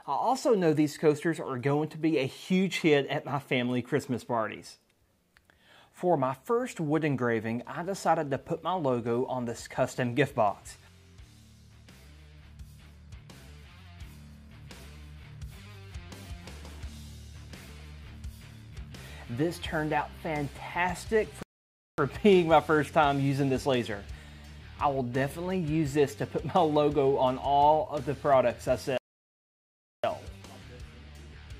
I also know these coasters are going to be a huge hit at my family Christmas parties. For my first wood engraving, I decided to put my logo on this custom gift box. This turned out fantastic for being my first time using this laser. I will definitely use this to put my logo on all of the products I sell.